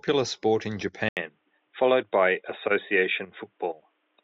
popular sport in Japan, followed by association football.